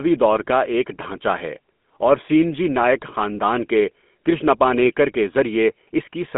دور کا ایک ڈھانچہ ہے اور سینجی نائک خاندان کے کرشنپا نیکر کے ذریعے اس کی سر